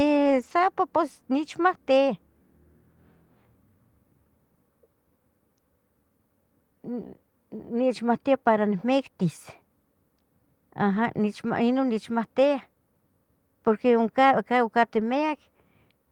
si pos nechmohtia, nnnnechmohtia para nihmictis, aha ino nechmotiah porque onca, oncateh miac,